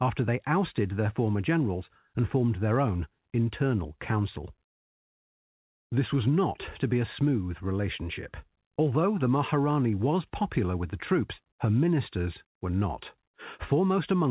after they ousted their former generals and formed their own internal council. This was not to be a smooth relationship. Although the Maharani was popular with the troops, her ministers were not. Foremost among